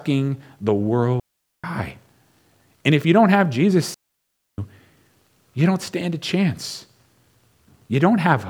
the world dry. And if you don't have Jesus you, you don't stand a chance. You don't have